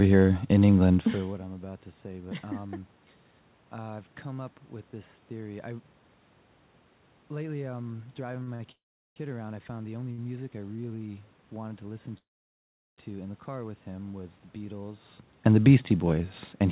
here in England for what I'm about to say. But um, uh, I've come up with this theory. I lately um, driving my kid around, I found the only music I really wanted to listen to in the car with him was the Beatles and the Beastie Boys, and